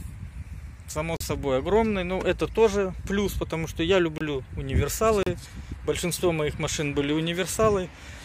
Само собой огромный. Но это тоже плюс, потому что я люблю универсалы. Большинство моих машин были универсалы.